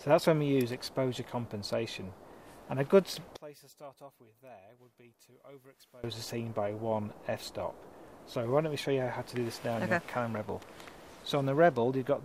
So that's when we use exposure compensation. And a good place to start off with there would be to overexpose the scene by one f-stop. So why don't we show you how to do this now okay. in your Canon Rebel. So on the Rebel you've got